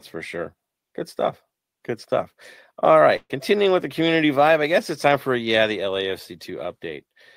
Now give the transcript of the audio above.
for sure. Good stuff. Good stuff. All right. Continuing with the community vibe, I guess it's time for yeah, the LAFC2 update.